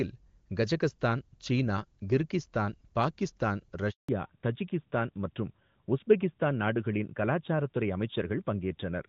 Kazakhstan, சீனா, Kyrgyzstan, Pakistan, Russia, Tajikistan மற்றும் Uzbekistan நாடுகளில் கலாச்சாரத்துறை அமைச்சர்கள் பங்கேற்றனர்.